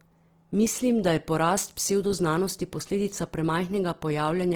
Mislim, da je porast psevdoznanosti posledica premajhnega pojavljanja